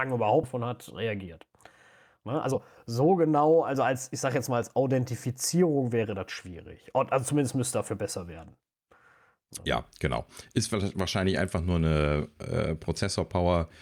überhaupt iPhone hat reagiert. Ne? Also so genau, also als, ich sag jetzt mal, als Authentifizierung wäre das schwierig. Also zumindest müsste dafür besser werden. Ja, genau. Ist wahrscheinlich einfach nur eine äh, Prozessor-Power-Frage,